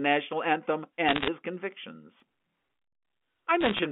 national anthem and his convictions. I mention